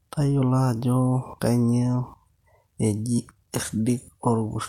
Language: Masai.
tayiolo ajo kainyioo eji err`dik oor`kurt